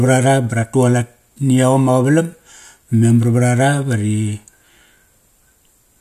vara ra bara tualat ni yaom ma qavalam va memar vra ra va ri